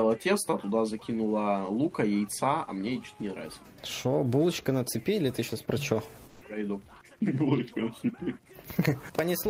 тесто, туда закинула лука, яйца, а мне чё-то не нравится. Шо, булочка на цепи или ты сейчас про чё? пройду. Понесло